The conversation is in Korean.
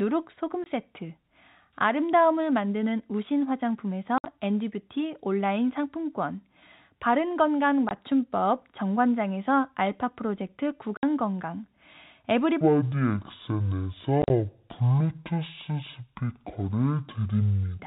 누룩 소금 세트. 아름다움을 만드는 우신 화장품에서 앤디 뷰티 온라인 상품권. 바른 건강 맞춤법 정관장에서 알파 프로젝트 구강 건강. 에브리바디 엑센에서 블루투스 스피커를 드립니다.